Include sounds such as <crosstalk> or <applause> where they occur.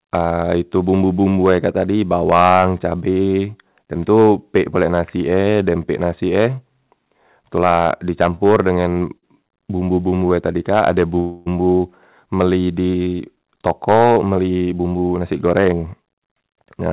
<hesitation> itu bumbu- bumbu e kak tadi bawang cabe dem tu pik pulek nasik e dem pik nasik e, tu la di campur dengan bumbu- bumbu e tadi kak ade bumbu meli di toko meli bumbu nasi goreng, nah